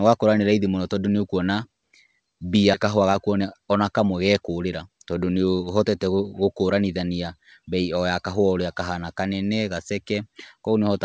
ũgakora nĩ raithi mũno tondũ nĩ ũkuona mbia, kahũa gaku ona kamwe ge kũrĩra , tondũ nĩ ũhotete gũkũrithania mbei ĩyo ya kahua kau ũrĩa kahana , kanene gaceke , kũgwo nĩ ũhotaga